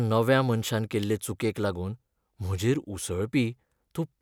नव्या मनशान केल्ले चुकेक लागून म्हजेर उसळपी तूं